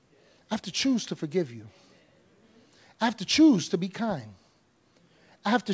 I have to choose to forgive you. I have to choose to be kind. I have to